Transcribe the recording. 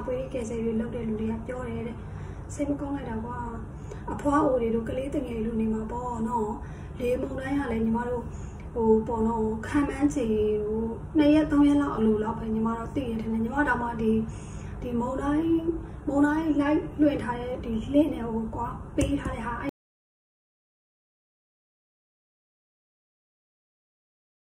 ဖွေကယ်ဆယ်ရေးလုပ်တဲ့လူတွေကပြောတယ်တဲ့စိတ်မကောင်းလိုက်တာကွာအဖွားအိုတွေတို့ကလေးတငယ်လူနေမှာပေါ့နော်လေမုန်တိုင်းကလည်းညီမတို့ဟိုပေါ့နော်ခံမှန်းချေဟို၂ရက်၃ရက်လောက်အလိုလောက်ပဲညီမတို့သိရတယ်ညီမတို့တော့မှဒီဒီမုံတိုင်းမုံတိုင်း live လွှင့်ထားတဲ့ဒီ link တွေကိုကွာပေးထားတဲ့ဟာအဲ